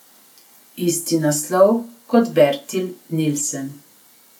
Isti naslov kot Bertil Nilsen.